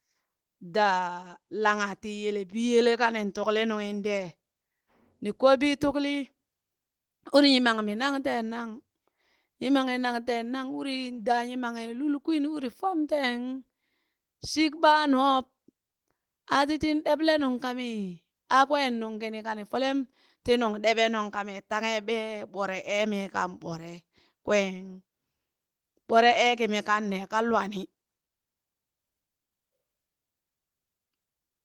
daa langha ti yele biyele ka nin tukli nunghin dee, ni kobii tuklii, uri nyimanmi nang teen nang, nyimanghi nang teen nang urin daa nyimanghi lul kwin uri fom teen shik ɓaa noob aa titin ɗeble nung kamii aa kween nung kini kani folem ti nung ɗeɓe nung ka mii tanghe ɓee ɓore ee mii kan ɓoree kween ɓore ee kimi kan nee ka lwani.